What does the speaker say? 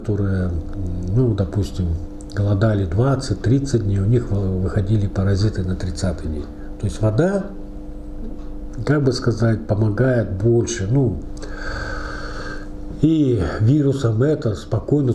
которые, ну, допустим, голодали 20-30 дней, у них выходили паразиты на 30 день. То есть вода, как бы сказать, помогает больше, ну, и вирусом это спокойно